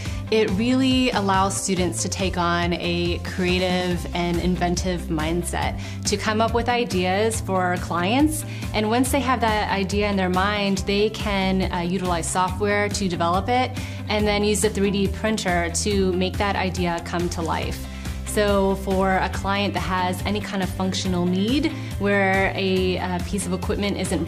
It really allows students to take on a creative and inventive mindset, to come up with ideas for our clients, and once they have that idea in their mind, they can uh, utilize software to develop it, and then use the 3D printer to make that idea come to life. So for a client that has any kind of functional need where a, a piece of equipment isn't